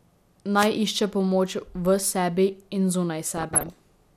Naj išče pomoč v sebi in zunaj sebe.